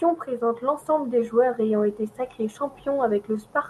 présente l'ensemble des joueurs ayant été sacré champions avec le